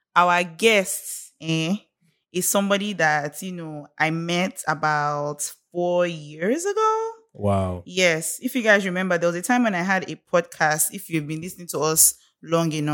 our guest eh, is somebody that, you know, I met about four years ago. Wow. Yes. If you guys remember, there was a time when I had a podcast. If you've been listening to us long